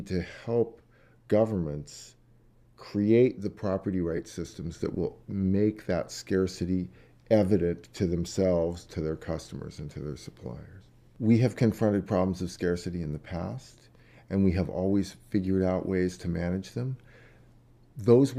to help governments create the property rights systems that will make that scarcity evident to themselves, to their customers, and to their suppliers. We have confronted problems of scarcity in the past, and we have always figured out ways to manage them. Those